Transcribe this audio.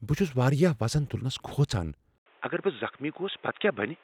بہٕ چھس واریاہ وزن تُلنس کھوژان۔ اگر بہٕ زخمی گوس پتہٕ کیا بَنِہ؟